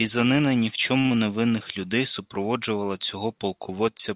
Різанина ні в чому не винних людей супроводжувала цього «полководця»